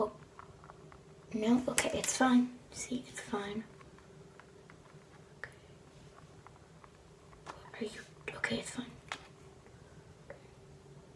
Okay, it's fine. See, it's fine. Okay. Are you okay? It's fine.